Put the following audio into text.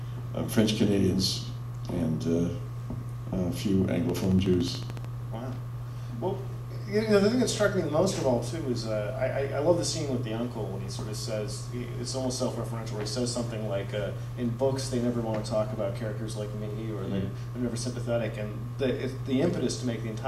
uh, French Canadians and uh, a few Anglophone Jews. Wow. Well you know, the thing that struck me the most of all too is uh, I, I, love the scene with the uncle when he sort of says it's almost self-referential. Where he says something like, uh, "In books, they never want to talk about characters like me, or they, mm-hmm. are never sympathetic." And the, the impetus to make the entire